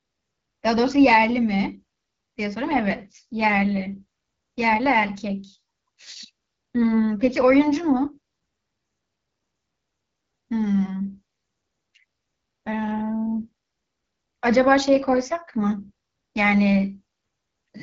Daha doğrusu yerli mi diye sorayım. Evet. Yerli. Yerli erkek. Hmm, peki oyuncu mu? Hmm, ee, acaba şey koysak mı? Yani e,